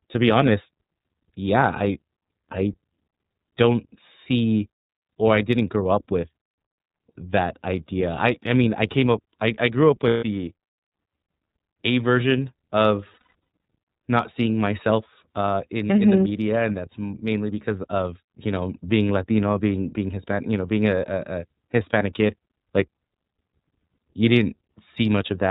to be honest, yeah, I I don't see or I didn't grow up with that idea. I I mean, I came up I I grew up with the a version of not seeing myself uh, in mm-hmm. in the mm-hmm. media, and that's mainly because of you know being Latino, being being Hispanic, you know, being a, a, a Hispanic kid. Like, you didn't see much of that,